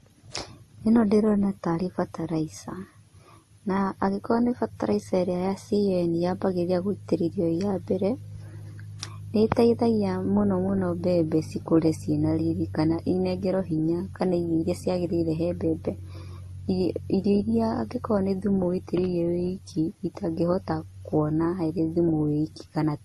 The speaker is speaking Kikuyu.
Ĩno ndirona tarĩ bataraitha. Na angĩkorwo nĩ bataraitha ĩrĩa ya CAN yambagĩrĩria gũitirĩrio ĩya mbere. Nĩ ĩteithagia mũno mũno mbembe cĩkũre cina riri kana ĩnengerwo hinya kana irio iria ciagĩrĩire he mbembe. Irio iria angĩkorwo nĩ thumu ũitĩrĩirie wĩ wiki itangĩhota harĩ thumi wĩ wiki kana